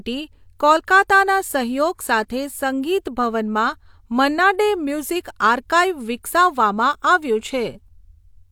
કોલકાતાના સહયોગ સાથે સંગીત ભવનમાં મન્ના ડે મ્યુઝિક આર્કાઇવ વિકસાવવામાં આવ્યું છે.